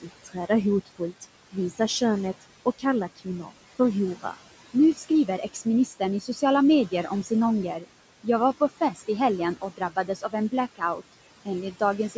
uppträda hotfullt, visa könet och kalla kvinnor för hora. Nu skriver ex-ministern i sociala medier om sin ånger. Jag var på fest i helgen och drabbades av en blackout. Enligt Dagens